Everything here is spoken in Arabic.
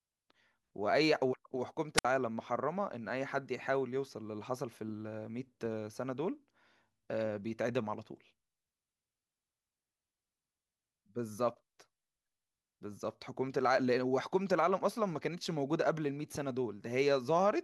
وأي و- وحكومة العالم محرمة إن أي حد يحاول يوصل للي حصل في ال 100 سنة دول آه، بيتعدم على طول بالظبط بالظبط حكومة العالم لأن وحكومة العالم أصلا ما كانتش موجودة قبل المئة سنة دول ده هي ظهرت